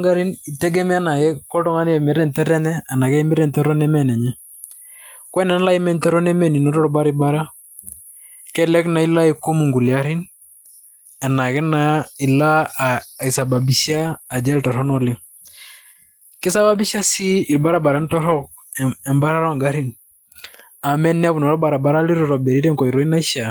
ongarin na keitegemea anaa keimita enchoto enye anaa keimita enchoto nemaa enenye, ore tinilo aim enchoto namaenino tolbaribara kelelek naa ilo aikum nkulie arin arashu ilo aisababisha ajali .Keisababisha sii irbaribarani torok empataro ongarin a teninepu naa orbaribara lituitobiri tenkoitoi naishaa